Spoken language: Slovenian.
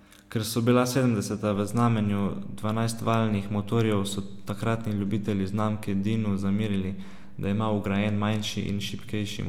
Ker so bila sedemdeseta v znamenju dvanajstvaljnih motorjev so takratni ljubitelji znamke dinu zamerili, da ima vgrajen manjši in šibkejši